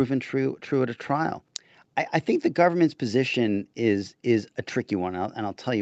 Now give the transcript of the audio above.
proven true true at a trial. I, I think the government's position is is a tricky one, and I'll, and I'll tell you